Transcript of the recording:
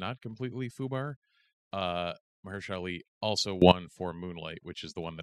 not completely fubar. Uh, Mahershala also won for Moonlight, which is the one that